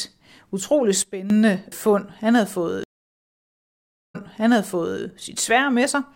utroligt spændende fund. Han havde fået sit svær med sig,